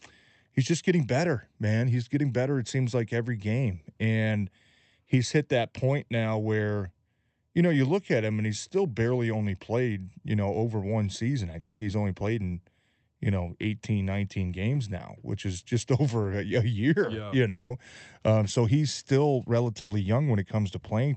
he's just getting better, man. He's getting better. It seems like every game, and he's hit that point now where. You know, you look at him and he's still barely only played, you know, over one season. I he's only played in you know 18 19 games now which is just over a, a year yeah. you um, so he's still relatively young when it comes to playing